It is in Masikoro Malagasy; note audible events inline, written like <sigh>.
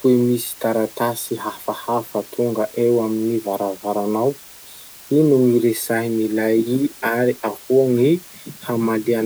hoe misy taratasy hafahafa tonga eo amin'ny varavaranao. <noise> Ino gny resahin'ilay ii ary ahoa gny hamalianao